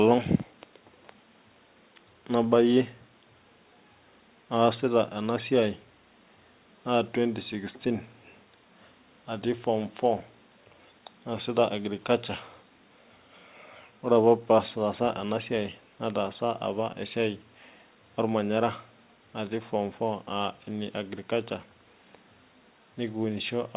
enkolong nabayie, aasita ena siai naa twenty sixteen atii form four naasita agriculture ore apa pee ataasa ena siai, nataasa apa esiai olmanyara aa ene agriculture nikiunisho